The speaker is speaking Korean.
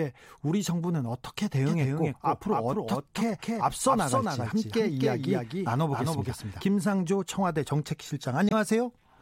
우리 정부는 어떻게 대응했고 앞으로 어떻게 앞서 나갈지 함께 이야기 나눠보겠습니다. 김상조 청와대 정책실장 안녕하세요.